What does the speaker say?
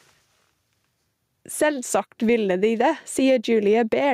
Selvsagt ville de det , sier Julia Baird.